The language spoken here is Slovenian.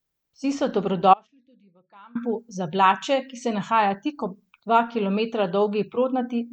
Psi so dobrodošli kampu Zablaće, ki se nahaja tik ob dva kilometra dolgi prodnati